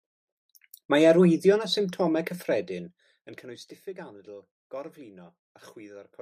Mae arwyddion a symptomau cyffredin yn cynnwys diffyg anadl, gorflino a chwyddo'r